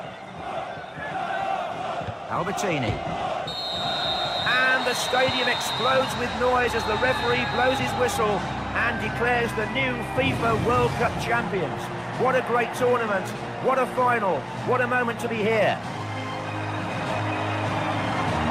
Albertini. And the stadium explodes with noise as the referee blows his whistle and declares the new FIFA World Cup champions. What a great tournament, what a final, what a moment to be here.